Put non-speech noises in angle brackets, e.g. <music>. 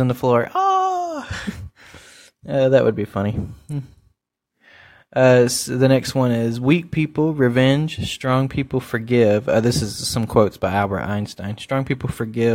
on the floor. Oh, <laughs> uh, that would be funny. Hmm. Uh, so the next one is weak people revenge, strong people forgive. Uh, this is some quotes by Albert Einstein. Strong people forgive,